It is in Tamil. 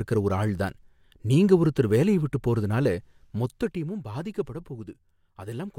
பார்க்கற ஒரு ஆள் தான், நீங்க ஒருத்தர் வேலைய விட்டு போறதுனால மொத்த டீமும் பாதிக்கப்படப் போகுது, அதெல்லாம்